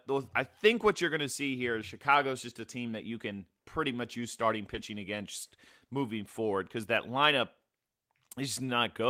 I think what you're going to see here is Chicago's just a team that you can pretty much use starting pitching against moving forward because that lineup he's not good.